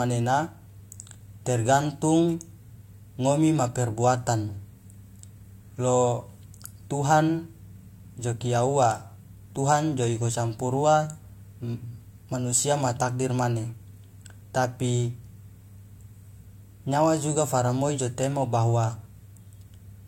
manena tergantung ngomi ma perbuatan lo tuhan jo kia uwa tuhan jo iko campur uwa manusia ma takdir mane tapi nyawa juga faramoi jo temo bahwa